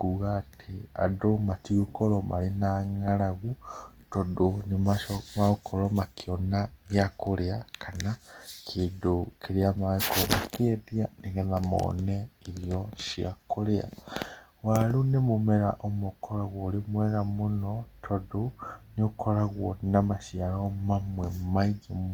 kuga atĩ andũ matigokorwo marĩ na ng'aragu, tondũ nĩ megũkorwo makĩona gĩa kũrĩa kana kĩndũ kĩrĩa magũkorwo makĩendia nĩgetha mone irio cia kũrĩa. Waru nĩ mũmera ũmwe ũkoragwo ũrĩ mwega mũno tondũ, nĩ ũkoragwo na maciaro mamwe maingĩ